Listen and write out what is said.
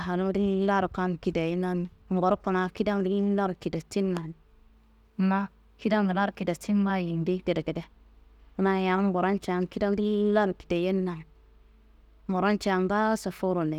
hal ngillaro kam kidayinan nguro kuna kida ngillaro kidetinna, na kida ngilaro kidatin baa yindi gedegede. Kuna yam nguroncan kida ngillaro kideyenna, nguronca ngaaso fuwuro